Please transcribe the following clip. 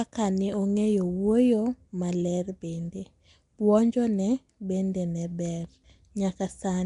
kaka ne ongeyo wuoyo maler bende. Buonjo ne bende ne ber, nyaka sani